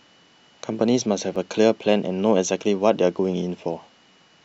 companies must have a clear plan and know exactly what they are going in for